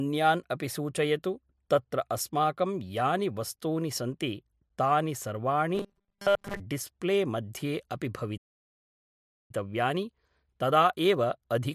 अन्यान् अपि सूचयतु तत्र अस्माकं यानि वस्तूनि सन्ति तानि सर्वाणि तत्र डिस्प्ले मध्ये अपि भवितव्यानि तदा एव अधिकं